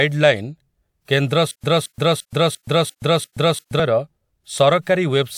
guideline କେନ୍ଦ୍ର ସରକାରୀ